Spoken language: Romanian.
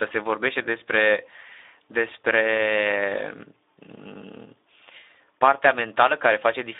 se vorbește despre, despre mm, partea mentală care face